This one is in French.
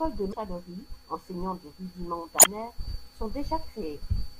écoles de maréchalerie enseignant des rudiments vétérinaire sont déjà créées.